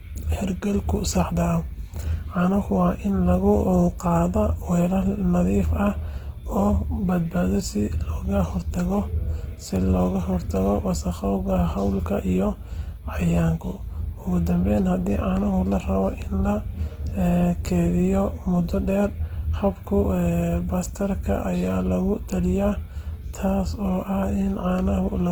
heerkulka saxda ah. Caanaha waa in lagu qaadaa weelal nadiif ah oo daboolan si looga hortago wasakhowga hawada iyo cayayaanka. Ugu dambayn, haddii caanaha la rabo in la keydiyo muddo dheer, habka pasteerka ayaa lagu taliya, taasoo ah in caanaha